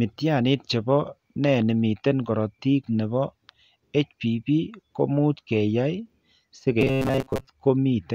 Mityaaniit che bo ne miten korotiik ne po HBB ko much ke yaay si kenai kot ko miten.